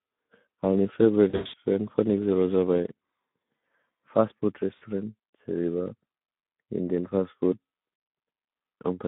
अल्नि favourite restaurant फनि बिज रोज बै फस्त् फूद् रेस्तौरन्त् त्से रिब। Indian fast food.